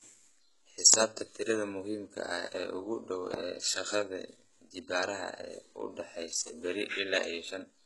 xisaabi tirada muhiimka ah ee kuugu dhow ee shaqada jibbaarada ee u dhaxaysa eber iyo shan